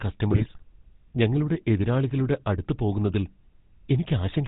Customers ഞങ്ങളുടെ എതിരാളികളുടെ അടുത്ത് പോകുന്നതിൽ എനിക്ക് ആശങ്കയുണ്ട്.